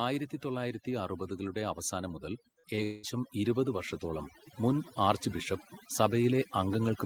ആയിരത്തി തൊള്ളായിരത്തി അറുപതുകളുടെ അവസാനം മുതൽ ഏകദേശം ഇരുപത് വർഷത്തോളം മുൻ ആർച്ച് ബിഷപ്പ് സഭയിലെ അംഗങ്ങൾക്ക്